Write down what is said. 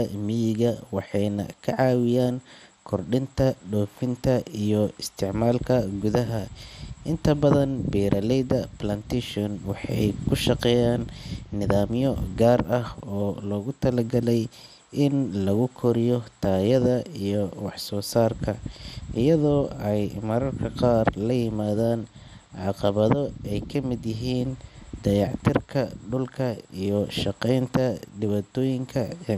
miyiga, waxayna ka caawiyaan kordhinta dhoofinta iyo isticmaalka gudaha. Inta badan, beeraleyda plantation waxay ku shaqeeyaan nidaamyo gaar ah oo loogu talagalay in lagu koriyo tayada iyo wax-soo-saarka, iyadoo ay mararka qaar la yimaadaan caqabado ay ka mid yihiin dayactirka dhulka iyo ka shaqeynta dhibaatooyinka cimilada. Inkastoo ay beeraleyda